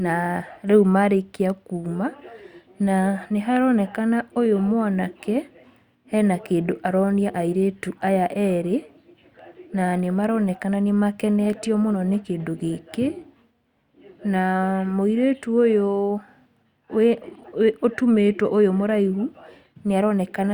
na rĩu marĩkia kuma, na nĩharonekana ũyũ mwanake ena kĩndũ aronia airĩtu aya erĩ na nĩmaronekana nĩmakenetio mũno nĩ kĩndũ gĩkĩ, na mũirĩtu ũyũ wĩ wĩ ũtumĩtwo ũyũ mũraihu nĩaroneka